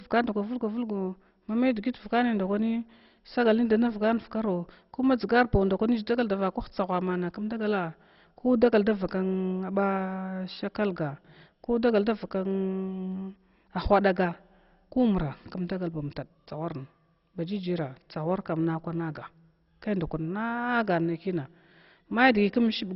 vakan ndakwa vulgwa vulgwo mami digit vakan ndkani sagal da ndavgan vakaro, dʒgar banau ndakwi jida vakwa tsagha mama kmdagal ko dagal da vaka ba shakalga ko dagal da vaka whadaga, ko mura kmdagal bamtad dtsagharna tsagharkan nakwanaga kai ndakwan nagannekina mai dgi km shubgar